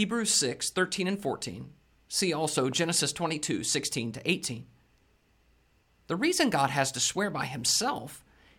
Hebrews 6, 13 and 14. See also Genesis 22, 16 to 18. The reason God has to swear by himself